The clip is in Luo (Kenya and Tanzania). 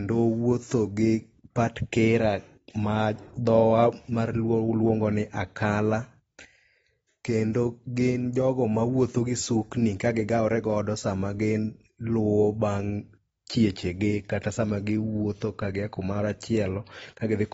wuotho gi patkira ma dhowa mar luo luongo ni akala, kendo gin jogo mawuotho gi sukni kagigawregodo sama giluwo bang' kiechegi kata sama giwuotho ka gia kumoro achiel kagidhi